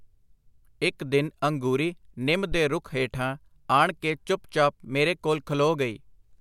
ਇਕ ਦਿਨ ਅੰਗੂਰੀ ਨਿੰਮ ਦੇ ਰੁੱਖ ਹੇਠਾਂ ਆਣ ਕੇ ਚੁੱਪ ਚਾਪ ਮੇਰੇ ਕੋਲ ਖਲੋ ਗਈ.